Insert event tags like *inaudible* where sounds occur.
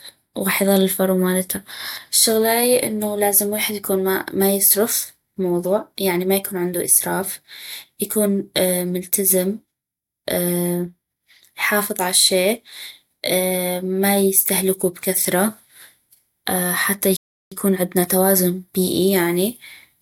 وغاح يظل الفرو مالتا الشغلاي انو الويحد لازم يكون ما يسرف موضوع يعني ما يكون عندو اسراف يكون ملتزم *hesitation* يحافظ عالشي *hesitation* ما يستهلكو بكثرة *hesitation* حتى يكون عدنا توازن بيئي يعني